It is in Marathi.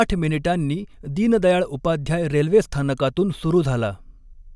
आठ मिनिटांनी दीनदयाळउपाध्याय रेल्वे स्थानकातून सुरू झाला.